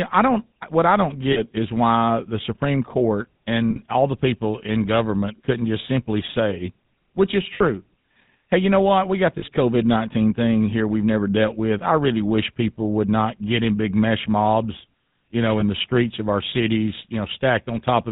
know, I don't. What I don't get is why the Supreme Court and all the people in government couldn't just simply say, which is true. Hey, you know what? We got this COVID nineteen thing here we've never dealt with. I really wish people would not get in big mesh mobs, you know, in the streets of our cities, you know, stacked on top of